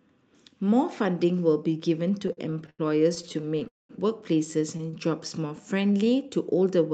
more funding will be given to employers to make workplaces and jobs more friendly to older